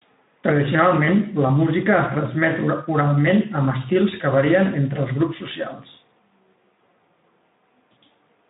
Tradicionalment, la música es transmet oralment amb estils que varien entre els grups socials.